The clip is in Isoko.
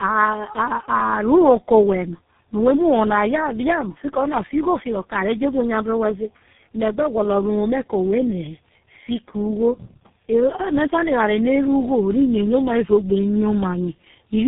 aro uwo ko owhe no whe no whe mu uwo na eria a fi ugho fiolo kai rebje nya bru owhe ze no me gbe gwolo reho iwo me ke owhi ene he fiki ugho oye me to fa no eware no ero ugho uri yo yo ma evao eyoma ye